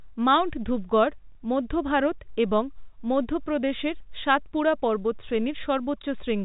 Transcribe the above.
Mount Dhupgarh মধ্য ভারত এবং মধ্যপ্রদেশের সাতপুরা পর্বতশ্রেণীর সর্বোচ্চ শৃঙ্গ।